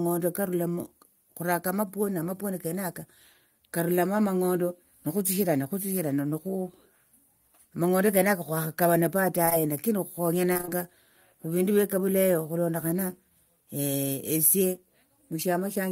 amang'ondo karulamu khuraka amapwoni namapwoni kenako karulamo amang'ondo nokhutsushirana khutsushirana nikhu amang'ondo kenaka khwakhakavane baadaye lakini khukhonyananga evindu vye kavule eyo okhulondokhana esie mushama shianje